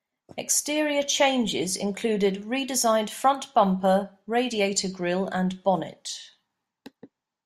Exterior changes included redesigned front bumper, radiator grille and bonnet.